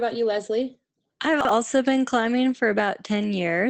about you, Leslie? I've also been climbing for about 10 years.